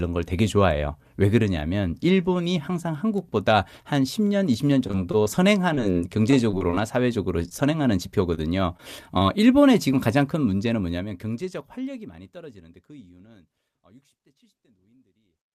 읽는 걸 되게 좋아해요. 왜 그러냐면 일본이 항상 한국보다 한 10년, 20년 정도 선행하는 경제적으로나 사회적으로 선행하는 지표거든요. 어, 일본의 지금 가장 큰 문제는 뭐냐면 경제적 활력이 많이 떨어지는데 그 이유는 어, 60대, 70대 노인들이 그러니까